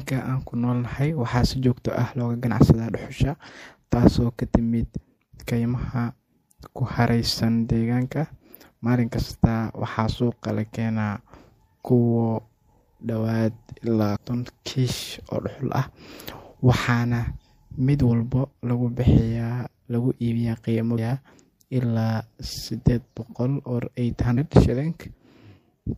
aan ku nool nahay waxaa si joogto ah looga ganacsadaa dhuxusha taasoo ka timid kaymaha ku hareeraysan deegaanka. Maalin kasta waxaa suuqa la keenaa ku dhawaad ilaa konton kiish oo dhuxul ah, waxaana mid walba lagu iibiyaa qiimo gaaraya ilaa eight hundred shillings.